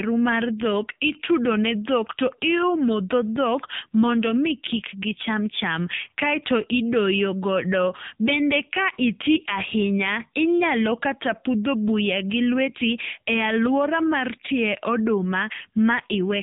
mar dhok itudo ne dhok to iumo dho dhok mondomi kik gicham cham. Kaeto idoyo godo. Bende ka iti ahinya inyalo kata pudho buya gi lweti e aluora mar tie oduma ma iwe